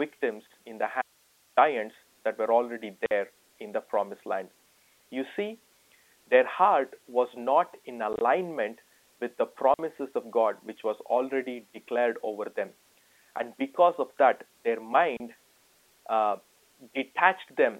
victims in the giants that were already there in the promised land. You see, their heart was not in alignment with the promises of God which was already declared over them. And because of that, their mind uh, detached them